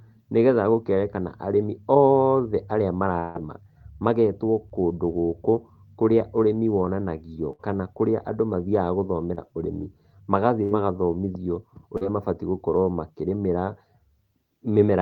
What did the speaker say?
nĩgetha gũkerĩkana arĩmi othe arĩa mararĩma, magetwo kũndũ gũkũ, kũrĩa ũrĩmi wonanagio, kana kũrĩa andũ mathiaga gũthomera ũrĩmi, magathi magathomithio ũria mabatiĩ gũkorwo makĩrĩmĩra mĩmera